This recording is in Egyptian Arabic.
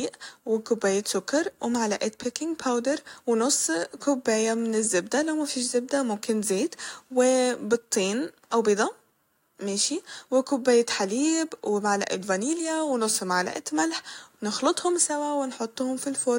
وكوباية سكر ومعلقة بيكنج باودر ونص كوباية من الزبدة لو مفيش زبدة ممكن زيت و بيضتين أو بيضة ماشي وكوباية حليب ومعلقة فانيليا ونص معلقة ملح ونخلطهم سوا ونحطهم ف الفرن